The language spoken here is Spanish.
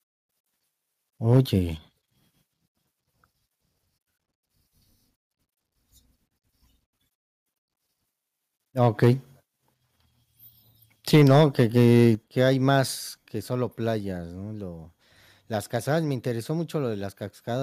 Oye, ok. Sí, ¿no? Que, que, que hay más que solo playas, ¿no? Lo, las cascadas, me interesó mucho lo de las cascadas.